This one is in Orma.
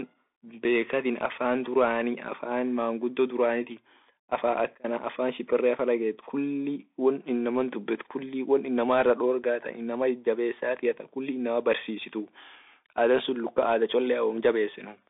bekatin afan durani afan mangudo duraniti afan akana afan shimpirea fa daget won inama dube kulli won inamara dorga ta inama itjabesiati kulli inama barsisitu ada sun dub luka ada cholea wom jabesinuu.